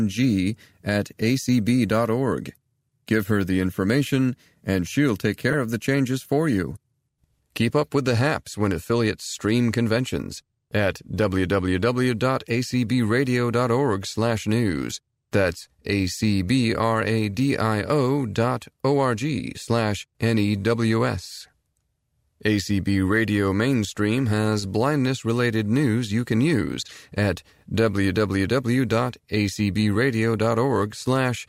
G at acb.org. Give her the information, and she'll take care of the changes for you. Keep up with the haps when affiliates stream conventions at www.acbradio.org slash news. That's A-C-B-R-A-D-I-O dot O-R-G slash N-E-W-S. ACB Radio Mainstream has blindness-related news you can use at www.acbradio.org slash